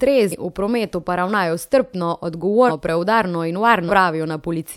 trezni, v prometu pa ravnajo strpno, odgovorno, preudarno in varno, pravijo na policiji.